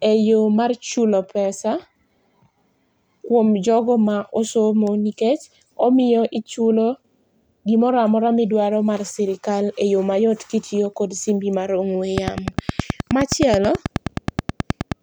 e yoo mar chulo pesa kuom jo go ma osomo nikech omiyo ichulo gi moro amora mi idwaro mar sirkal e yo mayot ki itiyo kod simbi mar ong'we yamo. machielo